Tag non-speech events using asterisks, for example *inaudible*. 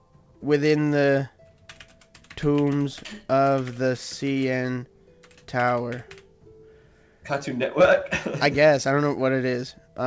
within the tombs of the CN Tower. Cartoon Network. I *laughs* guess I don't know what it is.